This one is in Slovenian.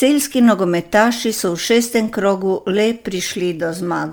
Celjski nogometaši so v šestem krogu le prišli do zmage.